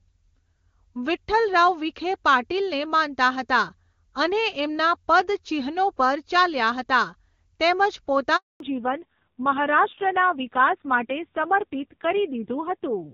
વિઠ્ઠલરાવ વિખે પાટિલને માનતા હતા અને એમના પદચિહ્નો પર ચાલ્યાં હતાં તેમજ પોતાનું જીવન મહારાષ્ટ્રના વિકાસ માટે સમર્પિત કરી દીધું હતું.